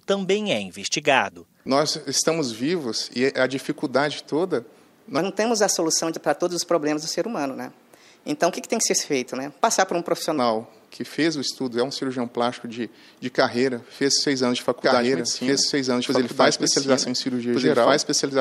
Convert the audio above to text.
também é investigado. Nós estamos vivos e a dificuldade toda nós não temos a solução para todos os problemas do ser humano. Né? Então, o que, que tem que ser feito? Né? Passar por um profissional que fez o estudo, é um cirurgião plástico de, de carreira, fez seis anos de faculdade de medicina, depois ele faz especialização em cirurgia geral,